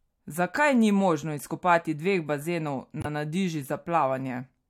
Zakaj ni možno izkopati dveh bazenov na Nadiži za plavanje?